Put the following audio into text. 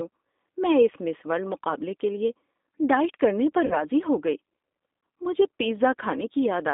میں اس miss world مقابلے کے لیے ڈائٹ کرنے پر راضی ہو گئی۔ مجھے پیزا کھانے کی یاد